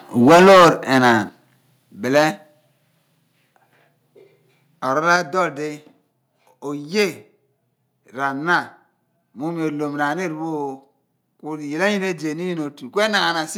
r'uwaloor pho enaan bile r'orool a dool di oye r'ana muum mo oldnom r'aniigh ku iyaal ayina edi oniin ologhotu ku e nagha naan